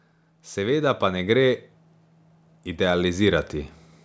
Seveda pa ne gre idealizirati.